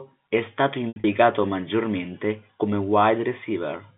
è stato impiegato maggiormente come wide receiver.